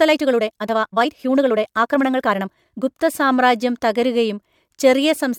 ഹെഫ്തലൈറ്റുകളുടെ, അഥവാ വൈറ്റ് ഹ്യൂണുകളുടെ ആക്രമണങ്ങൾ കാരണം ഗുപ്ത സാമ്രാജ്യം തകരുകയും ചെറിയ